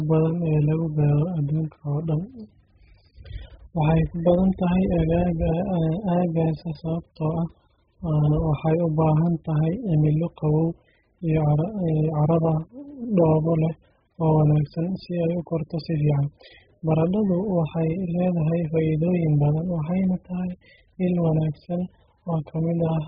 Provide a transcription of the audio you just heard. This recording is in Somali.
badan ee lagu beero adduunka oo dhan. Waxay ku badan tahay aaggaas sababtoo ah waxay u baahan tahay cimilo qabow iyo carrada dhoobo leh oo wanaagsan si ay u korto si fiican. Baradhadu waxay leedahay faa’iidooyin badan, waxayna tahay il wanaagsan oo ka mid ah